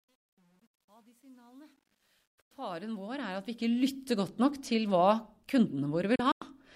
energi? Så må vi ta de signalene. For faren vår er at vi ikke lytter godt nok til hva kundene våre vil ha.